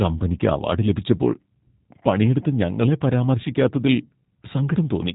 കമ്പനിക്ക് അവാഡ് ലഭിച്ചപ്പോൾ പണിയെടുത്ത ഞങ്ങളെ പരാമർശിക്കാത്തതിൽ സങ്കടം തോന്നി.